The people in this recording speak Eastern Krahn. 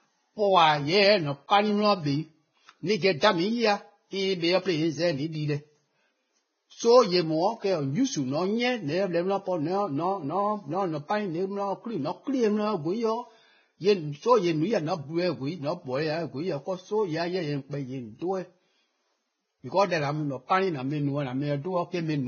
za 'de 'de an 'di-deh. Sobo' deh :daa eh-: :on 'use: :on 'ye 'de 'ni deh 'di po :on 'ye an 'pani' 'di-dih clean, :mor :on clean eh 'di-dih eh :gweh 'i, :yee' sobo' :deh :on no-a 'tior :mor :on worlor-eh-dih eh :gweh ' i, :yee' sobo' deh-a 'jeh :yee' :on 'kpa-eh :on dhe-eh dih. because an-a' 'pani' deh :an mu-a no-' an mu-eh-dih :dhe eh-: mu-eh